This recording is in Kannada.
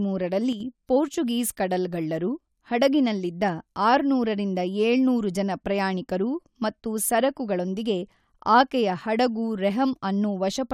ಹದಿಮೂರು ರಲ್ಲಿ ಪೋರ್ಚುಗೀಸ್ ಕಡಲ್ಗಳ್ಳರು, ಹಡಗಿನಲ್ಲಿದ್ದ ಆರುನೂರು-ಏಳುನೂರು ಜನ ಪ್ರಯಾಣಿಕರು ಮತ್ತು ಸರಕುಗಳೊಂದಿಗೆ, ಆಕೆಯ ಹಡಗು ರೆಹಮ್ ಅನ್ನು